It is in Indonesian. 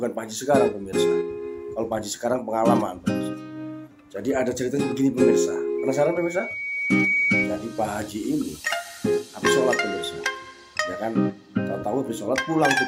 Pak Haji sekarang pemirsa. Kalau Pak Haji sekarang pengalaman pemirsa. Jadi ada ceritanya begini pemirsa Penasaran pemirsa? Jadi Pak Haji ini habis sholat pemirsa. Ya kan, tahu-tahu habis sholat pulang ke